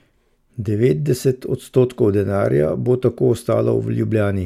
Devetdeset odstotkov denarja bo tako ostalo v Ljubljani.